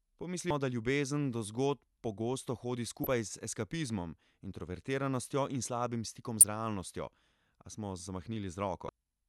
Pomislili da ljubezen do zgodb pogosto hodi skupaj z eskapizmom, introvertiranostjo in slabim stikom z realnostjo, a smo zamahnili z roko.